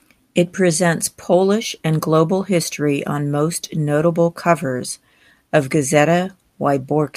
It presents Polish and global history on most notable covers of "Gazeta Wyborcza".